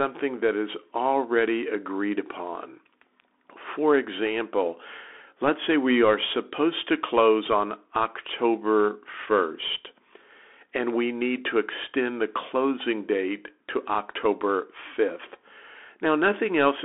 something that is already agreed upon. For example, let's say we are supposed to close on October 1st, and we need to extend the closing date to October 5th. Now, nothing else